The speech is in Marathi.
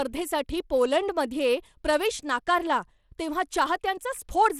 स्पर्धेसाठी पोलंडमध्ये प्रवेश नाकारला तेव्हा चाहत्यांचा स्फोट